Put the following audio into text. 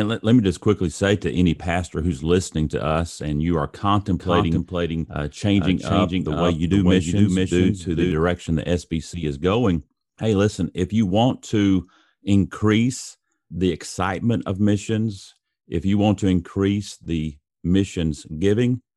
And let, let me just quickly say to any pastor who's listening to us, and you are contemplating uh, changing up the way you do missions due to the direction the SBC is going. Hey, listen, if you want to increase the excitement of missions, if you want to increase the missions giving,